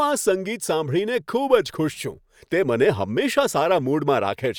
આ સંગીત સાંભળીને ખૂબ જ ખુશ છું. તે મને હંમેશા સારા મૂડમાં રાખે